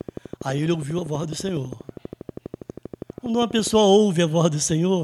Aí ele ouviu a voz do Senhor. Quando uma pessoa ouve a voz do Senhor,